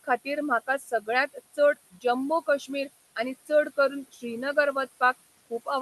खातीर म्हाका सगळ्यांत चड जम्मू कश्मीर आनी चड करून श्रीनगर वचपाक खूब